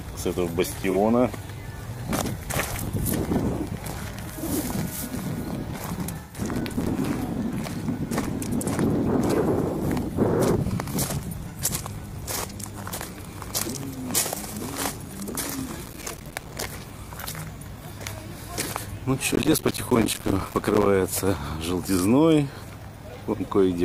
с этого бастиона. Ну что, лес потихонечку покрывается желтизной, вон кое-где